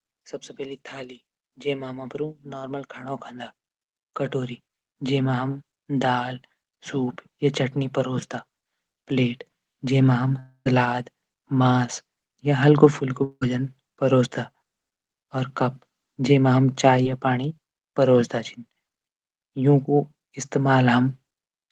सबसे पैली थाली ज्यामा हम नौरमल खाणू खांदा। कटोरी जी मा हम दाल सूप चटनी परोसदा। प्लेट ज्यां हम सलाद मांस या हल्कू फुल्कू भोजन परोसदा। अर कप ज्यां हम चाय या पाणी परोसदा छिन। यूंक इस्तेमाल हम